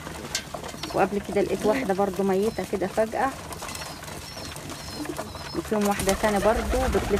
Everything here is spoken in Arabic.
وقبل كده لقيت واحدة برضو ميتة كده فجأة وفيهم واحدة تانية برضو بتلف